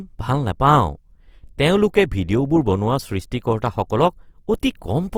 ভাল নাপাওঁ। তেওঁলোকে ভিডিঅ'বোৰ বনোৱা সৃষ্টিকৰ্তাসকলক অতি কম